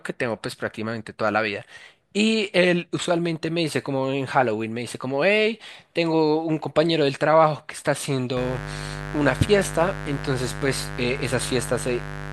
que tengo pues prácticamente toda la vida. Y él usualmente me dice como en Halloween, me dice como, hey, tengo un compañero del trabajo que está haciendo una fiesta, entonces pues eh, esas fiestas, eh,